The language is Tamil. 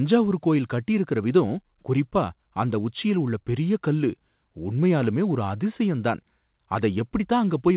தஞ்சாவூர் கோயில் கட்டியிருக்கிற விதம், குறிப்பா அந்த உச்சியில உள்ள பெரிய கல்லு, உண்மையாலுமே ஒரு அதிசயம் தான்! அத எப்படித்தான் அங்க போய்